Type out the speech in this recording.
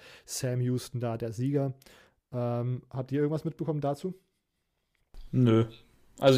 Sam Houston da, der Sieger. Ähm, habt ihr irgendwas mitbekommen dazu? Nö. Also